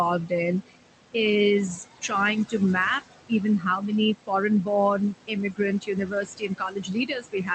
involved in is trying to map even how many foreign born immigrant university and college leaders we have in the